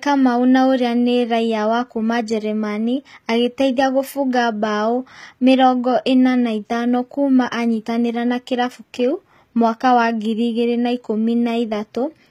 Kamau na ũria nĩ raia wa kuma Jeremani agĩteithia kubunga mbao mĩrongo ĩna na ithano kuma anyitanĩra na kĩrabu kĩu mwaka wa ngiri igĩrĩ na ikũmi na ithatũ